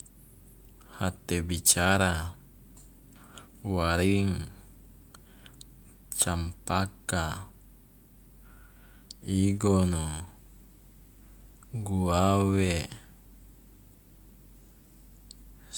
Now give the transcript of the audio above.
Hatebicara, waring, campaka, igono, guawe,